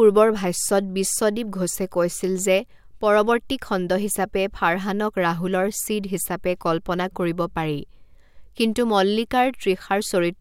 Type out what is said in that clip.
পূৰ্বৰ ভাষ্যত বিশ্বদীপ ঘোছে কৈছিল যে, পৰৰ্ৱতী খণ্ড হিচাপে ফাৰহানক ৰাহুলৰ ছিদ হিচাপে কল্পনা কৰিব পাৰি, কিন্তু মল্লিকাৰ তৃষাৰ